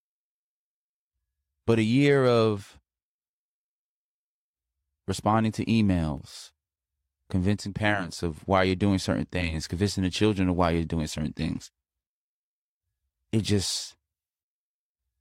But a year of responding to emails, convincing parents of why you're doing certain things, convincing the children of why you're doing certain things. It just